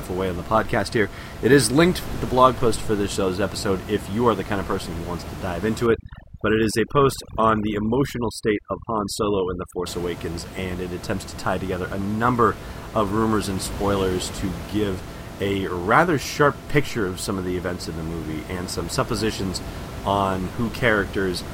away on the podcast here. It is linked at the blog post for this show's episode if you are the kind of person who wants to dive into it. But it is a post on the emotional state of Han Solo in The Force Awakens, and it attempts to tie together a number of rumors and spoilers to give a rather sharp picture of some of the events in the movie and some suppositions on who characters